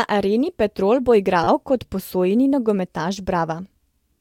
Na Areni Petrol bo igral kot posojeni nogometaš Brava.